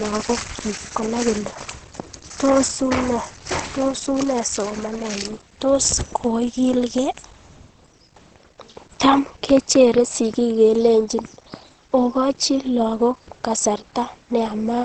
lagook konai kole tos unee somanet nyin, tos koigilgee, taam kechere sigiik kelnchin ogochin lagook kasarta neamaat